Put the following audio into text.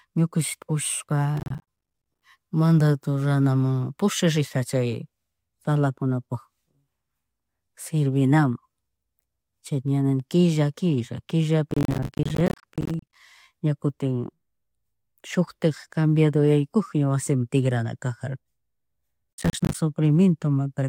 ñukanchik pushaka mando ruranamun pusharikja chay tzalakunapuk. Sirvenamun, chika ña nini killa, killa, killapi ña killayakpi ña kutin shutik cambiado yaykupik ña wasiman tigrana kajarka. Chashna sufriemiento ma karka